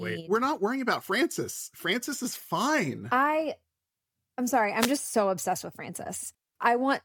Wait. We're not worrying about Francis. Francis is fine. I I'm sorry. I'm just so obsessed with Francis. I want